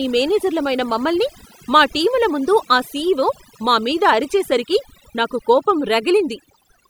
మేనేజర్లమైన మమల్ని, మా టీముల ముందు ఆ సీఈఓ మా మీద అరిచేసరికి , నాకు కోపం రగిలింది.